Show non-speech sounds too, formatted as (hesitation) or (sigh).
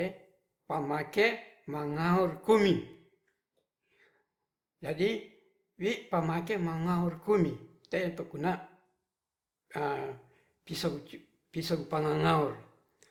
pamake mangaur kumi jadi wi pamake mangaur kumi te tukuna (hesitation) pisong pangangaur